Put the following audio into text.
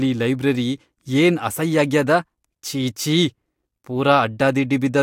library ಏನ್ ಅಸೈಯಾಗ್ಯಾದ ಛೀ, ಛೀ, ಪೂರಾ ಅಡ್ಡಾದಿಡ್ಡಿ ಬಿದ್ದದ